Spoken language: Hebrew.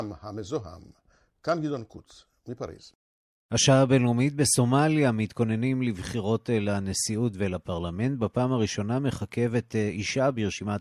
הדם המזוהם. כאן גדעון קוץ, מפריז. השעה הבינלאומית בסומליה מתכוננים לבחירות אה, לנשיאות ולפרלמנט. בפעם הראשונה מחכבת אה, אישה ברשימת